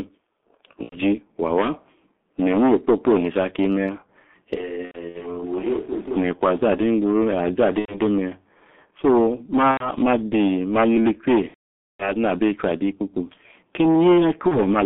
Uji wa wa. Manyi inyi okpoyi okpoyi ni isi aki meya ori okpoyi okpoyi neeyi kwavazi ade nende meya kini yeeya chiwi ome̱ ali